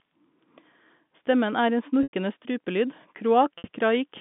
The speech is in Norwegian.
Stemmen er en snorkende strupelyd , kroak-kraik-kroak.